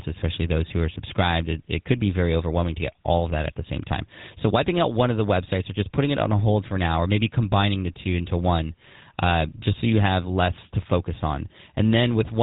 especially those who are subscribed, it, it, could be very overwhelming to get all of that at the same time. So wiping out one of the websites or just putting it on a hold for now, or maybe combining the two into one, uh, just so you have less to focus on. And then with one